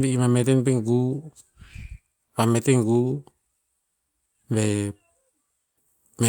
bi mamet en pe gu, vamet e gu, be meh